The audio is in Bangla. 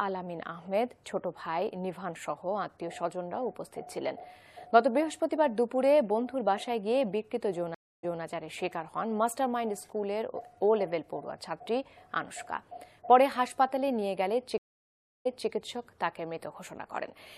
আলামিন আহমেদ ছোট ভাই নিভান সহ আত্মীয় স্বজনরা উপস্থিত ছিলেন গত বৃহস্পতিবার দুপুরে বন্ধুর বাসায় গিয়ে বিকৃত যৌনাচারের শিকার হন মাস্টারমাইন্ড স্কুলের ও লেভেল পড়ুয়া ছাত্রী আনুষ্কা পরে হাসপাতালে নিয়ে গেলে চিকিৎসক তাকে মৃত ঘোষণা করেন